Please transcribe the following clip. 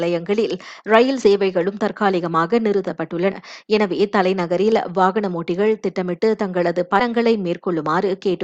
நிலையங்கள் மாவட்டங்களில் ரயில் சேவைகளும் தற்காலிகமாக நிறுத்தப்பட்டுள்ளன எனவே தலைநகரில் வாகன ஓட்டிகள் திட்டமிட்டு தங்களது பயணங்களை மேற்கொள்ளுமாறு கேட்டுக்